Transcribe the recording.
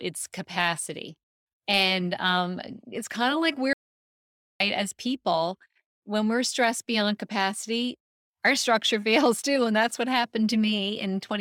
its capacity. And um, it's kind of like we're right? As people, when we're stressed beyond capacity, our structure fails too. And that's what happened to me in